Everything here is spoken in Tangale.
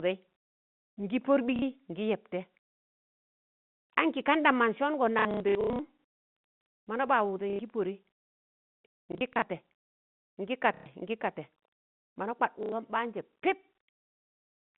wụdei ngi pọk ɓigi ngi yepte anki kandam mọn sọọngọn na mọndei ụkmọm mọna ɓa wụdei ngi pọdei ngi kate, ngi kate, ngi kate mọ na kwad wụdọm ɓ̣aanje pip